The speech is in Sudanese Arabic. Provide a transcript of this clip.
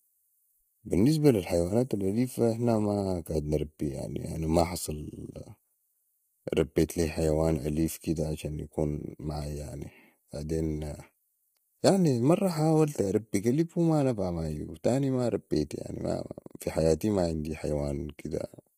بي النسبة لي الحيوانات الاليفة نحن ما قعد نربي يعني ماحصل ربيت لي حيوان أليف كده عشان يكون معاي يعني مره حاولت أربي كلب وما نفع معاي وتاني ما ربيت في حياتي ماعندي حيوان كده